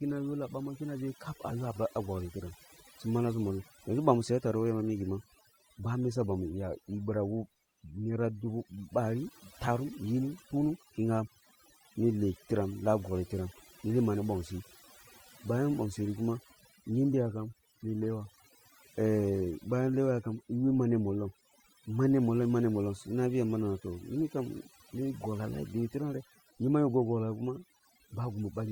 kyena yola bah ma kyena beh ah ywa kap ah gokleh tiram su manamsu mollong. Yanʒu bami su yah tareh, woh ma ni emma. Ba misa bami biraba woh naira dubu bari, tarum, yiming, tungnung ki gyabam ni leh tiram lah gokleh tiram lili mani gbonsi bayan gbongsi kuma kyembi yakem lili ni lewa, bayan lewa yakam yi yuh manneh mollong manneh mollong mamah mollong su nabiya ma nana toh mini kam ni goklah lah bene tiram reh? Kyembam ya pak goklah kuma, ba gimi ɓalhi